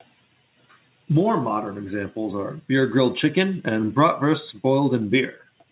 More modern examples are beer grilled chicken and bratwursts boiled in beer.